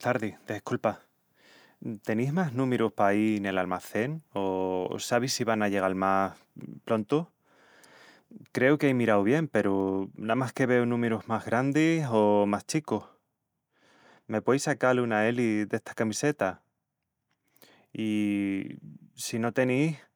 tardis, desculpa! Tenís más númirus paí nel almacén... o sabis si van a llegal más plontu? Creu que ei mirau bien, peru namás que veu númirus más grandis o más chicus... Me pueis sacal una L d'esta camiseta? I... si no tenís...